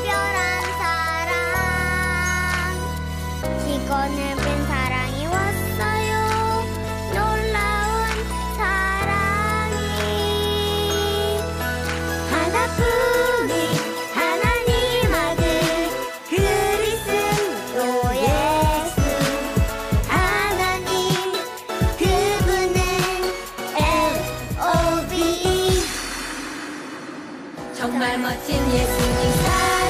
정말 멋진 예수님